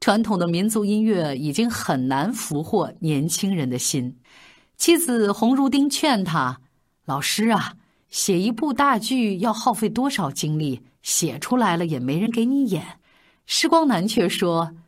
传统的民族音乐已经很难俘获年轻人的心。妻子洪如丁劝他：“老师啊，写一部大剧要耗费多少精力？写出来了也没人给你演。”施光南却说